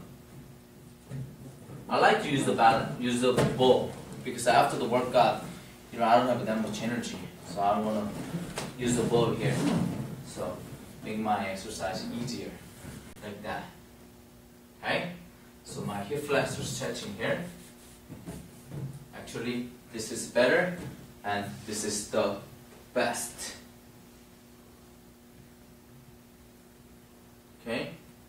I like to use the ball, use the bow because after the workout, you know, I don't have that much energy, so I want to use the ball here. So make my exercise easier, like that. Okay? So my hip flexor stretching here. Actually, this is better, and this is the best. Okay?